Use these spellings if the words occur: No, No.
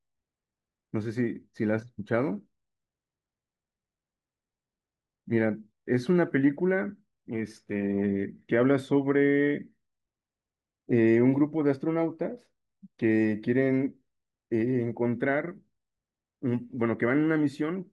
No sé si, si la has escuchado. Mira, es una película este, que habla sobre eh, un grupo de astronautas que quieren eh, encontrar, un- bueno, que van en una misión